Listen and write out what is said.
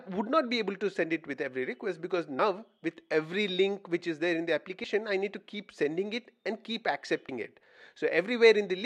would not be able to send it with every request because now with every link which is there in the application, I need to keep sending it and keep accepting it. So everywhere in the